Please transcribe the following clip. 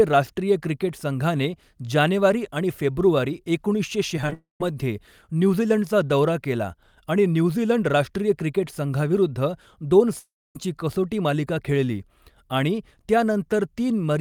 राष्ट्रीय क्रिकेट संघाने जानेवारी आणि फेब्रुवारी एकोणीसशे शहाण्णऊ मध्ये न्यूझीलंडचा दौरा केला आणि न्यूझीलंड राष्ट्रीय क्रिकेट संघाविरुद्ध दोन सामन्यांची कसोटी मालिका खेळली आणि त्यानंतर तीन